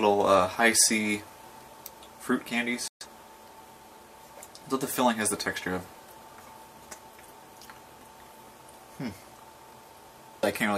little uh, Hi-C fruit candies? That's what the filling has the texture of. Hmm. I can't really